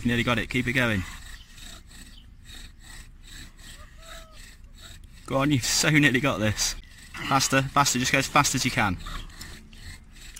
nearly got it. Keep it going. Go on. You've so nearly got this. Faster, faster. Just go as fast as you can.